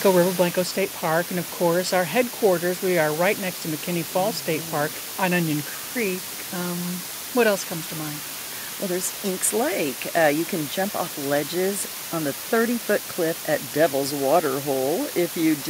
River, Blanco State Park, and of course, our headquarters. We are right next to McKinney Falls mm-hmm. State Park on Onion Creek. Um, what else comes to mind? Well, there's Inks Lake. Uh, you can jump off ledges on the 30 foot cliff at Devil's Waterhole, if you